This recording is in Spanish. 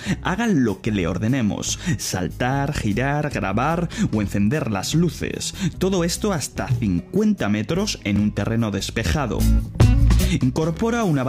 haga lo que le ordenemos, saltar, girar, grabar o encender las luces, todo esto hasta 50 metros en un terreno despejado. Incorpora una